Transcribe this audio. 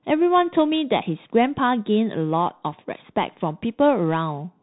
everyone told me that his grandpa gained a lot of respect from people around